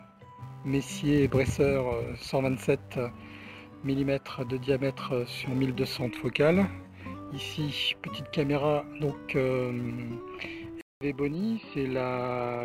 Messier Bresseur 127 euh, euh, mm de diamètre euh, sur 1200 de focale. Ici, petite caméra donc SV Boni, c'est la